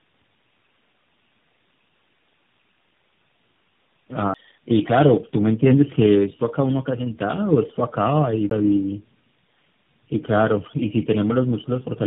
Ah, Y claro, tú me entiendes que esto acá uno acá sentado, esto acaba y y, y claro, y si tenemos los músculos